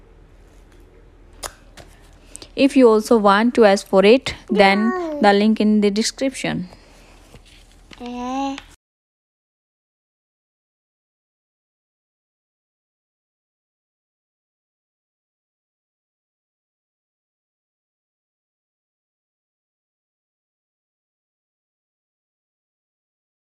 if you also want to ask for it then the link in the description